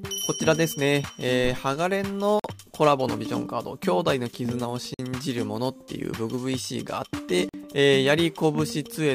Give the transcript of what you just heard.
こちらですね、えー、ハガレンのコラボのビジョンカード、兄弟の絆を信じるものっていうブグ VC があって、えー、ぶ拳、杖、